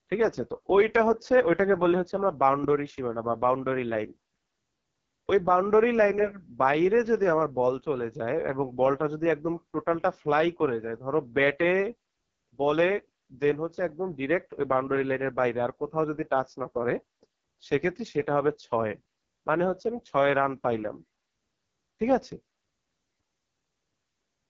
ঠিক আছে তো ওইটা হচ্ছে ওইটাকে বলি হচ্ছে আমরা বাউন্ডারি সীমানা বা বাউন্ডারি লাইন ওই বাউন্ডারি লাইনের বাইরে যদি আমার বল চলে যায় এবং বলটা যদি একদম টোটালটা ফ্লাই করে যায় ধরো ব্যাটে বলে দেন হচ্ছে একদম ডিরেক্ট ওই বাউন্ডারি লাইনের বাইরে আর কোথাও যদি টাচ না করে সেক্ষেত্রে সেটা হবে ছয় মানে হচ্ছে আমি ছয় রান পাইলাম ঠিক আছে